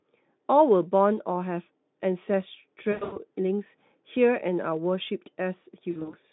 all were born or have ancestral links here and are worshipped as heroes